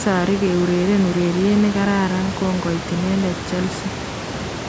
sarri keureren ureriet nekararan kongoit inendet chelsea